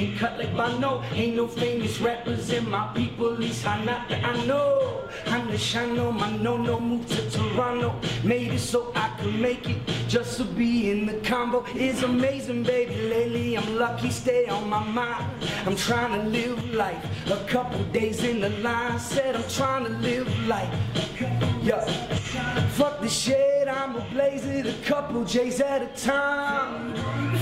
cut like Bono. Ain't no famous rappers in my people, least i not that I know. I'm the Shino, my no-no moved to Toronto. Made it so I could make it. Just to be in the combo is amazing, baby. Lately I'm lucky, stay on my mind. I'm trying to live life. A couple days in the line, said I'm trying to live life. Yo, fuck the shit, I'm a blaze it a couple J's at a time.